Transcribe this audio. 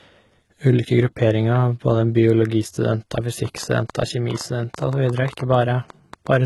ulike grupperinger av både biologistudenter, fysikkstudenter, kjemistudenter og så videre og ikke bare bare